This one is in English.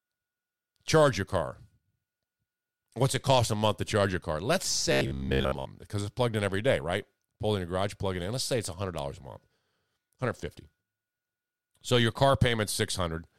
charge your car. What's it cost a month to charge your car? Let's say minimum, because it's plugged in every day, right? Pull in your garage, plug it in. Let's say it's $100 a month, 150 So your car payment's 600